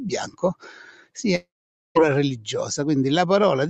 bianco, sia natura religiosa, quindi la parola